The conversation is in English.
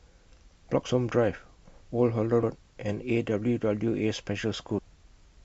Bloxhome Drive Old Holland Road and A W W A Special School